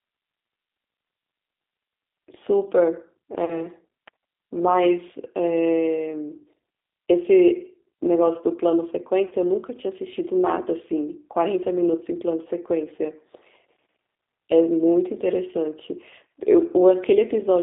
Super. É. Mas é, esse negócio do plano sequência, eu nunca tinha assistido nada assim. quarenta minutos em plano sequência. É muito interessante. Eu, o, aquele episódio